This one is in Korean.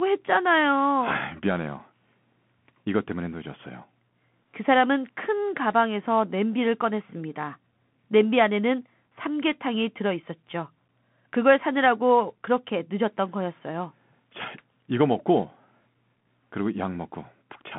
했잖아요. 아, 미안해요. 이것 때문에 늦었어요. 그 사람은 큰 가방에서 냄비를 꺼냈습니다. 냄비 안에는 삼계탕이 들어 있었죠. 그걸 사느라고 그렇게 늦었던 거였어요. 자, 이거 먹고 그리고 약 먹고 푹 자.